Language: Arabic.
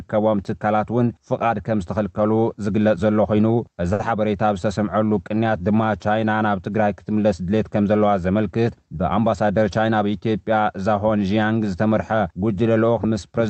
كوام تكالات ون فقاد كم استخل كلو زقلة زلو كوينو زحب ريتاب سسم علو كنيات دما تشاينا أنا بتقرا كتملة سدليت كم زلو عز ملكت بأمباسادر تشاينا بإثيوبيا زهون جيانغ زتمرحة جوجل لوخ مس